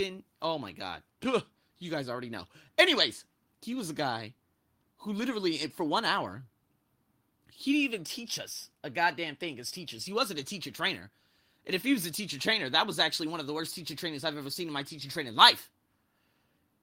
Oh my god, you guys already know. Anyways, he was a guy who literally, eh, for one hour, he didn't even teach us a goddamn thing as teachers. He wasn't a teacher trainer, and if he was a teacher trainer, that was actually one of the worst teacher trainers I've ever seen in my teacher training life